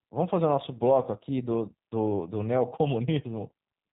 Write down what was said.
Vamos fazer o nosso bloco aqui do, do, do neocomunismo.